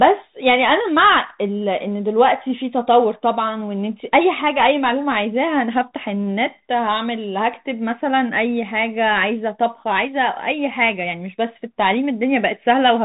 بس يعني انا مع ال... ان دلوقتي في تطور طبعا وان انت اي حاجه اي معلومه عايزاها انا هفتح النت هعمل هكتب مثلا اي حاجه عايزه طبخ عايزه اي حاجه يعني مش بس في التعليم الدنيا بقت سهله